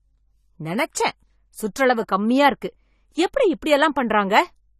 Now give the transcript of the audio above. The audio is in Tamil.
நெனச்சேன்! சுற்றளவு கம்மியா இருக்கு. எப்படி இப்படியெல்லாம் பன்றாங்க